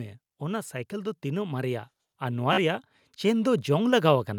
ᱢᱮ, ᱚᱱᱟ ᱥᱟᱭᱠᱮᱞ ᱫᱚ ᱛᱤᱱᱟᱹᱜ ᱢᱟᱨᱮᱭᱟ ᱟᱨ ᱱᱚᱶᱟ ᱨᱮᱭᱟᱜ ᱪᱮᱱ ᱫᱚ ᱡᱚᱝ ᱞᱟᱜᱟᱣ ᱟᱠᱟᱱᱟ